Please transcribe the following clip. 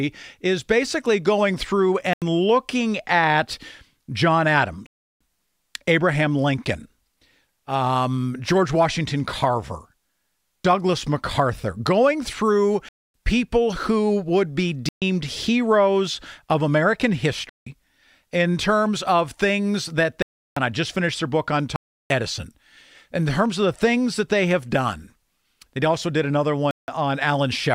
is basically going through and looking at John Adams, Abraham Lincoln, um, George Washington Carver, Douglas MacArthur, going through people who would be deemed heroes of American history in terms of things that done. I just finished their book on Thomas Edison. In terms of the things that they have done, they also did another one on Alan